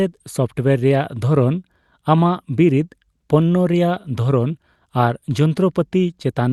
software ᱨᱮᱭᱟᱜ ᱫᱷᱚᱨᱚᱱ ᱟᱢᱟᱜ ᱵᱤᱨᱤᱛ, ᱯᱚᱱᱱᱚ ᱨᱮᱭᱟᱜ ᱫᱷᱚᱨᱚᱱ ᱟᱨ ᱡᱚᱱᱛᱨᱚ ᱯᱟᱛᱤ ᱪᱮᱛᱟᱱ